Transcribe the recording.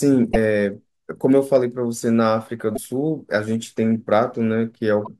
assim, é, como eu falei para você, na África Sul, a gente tem um prato, né, que é o,